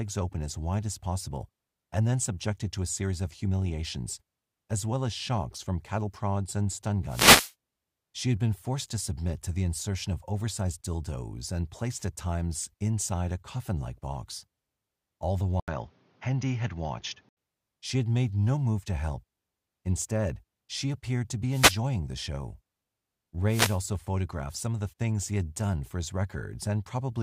open as wide as possible and then subjected to a series of humiliations, as well as shocks from cattle prods and stun guns. She had been forced to submit to the insertion of oversized dildos and placed at times inside a coffin like box. All the while, Hendy had watched. She had made no move to help. Instead, she appeared to be enjoying the show. Ray had also photographed some of the things he had done for his records and probably